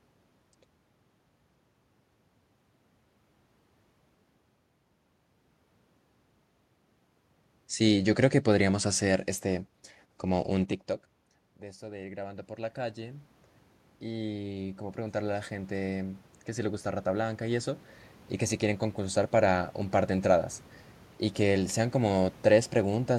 Sí, yo creo que podríamos hacer este como un TikTok de esto de ir grabando por la calle y como preguntarle a la gente que si le gusta Rata Blanca y eso y que si quieren concursar para un par de entradas y que el- sean como tres preguntas,